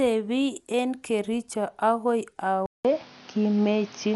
itebie eng' kericho agoi awe? kimechin